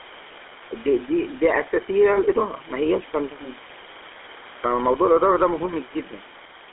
دي دي دي أساسية للإدارة ما هياش فنية فموضوع الإدارة ده مهم جدا